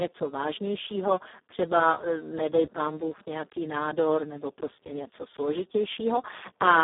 něco vážnějšího, třeba eh, nedej pán Bůh nějaký nádor nebo prostě něco složitějšího. A